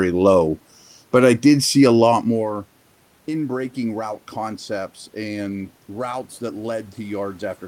low. But I did see a lot more in breaking route concepts and routes that led to yards after